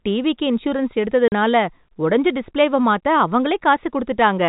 டிவிக்கு இன்சூரன்ஸ் எடுத்தனால, உடைஞ்ச டிஸ்ப்ளேவ மாத்த அவங்களே காசு கொடுத்துட்டாங்க.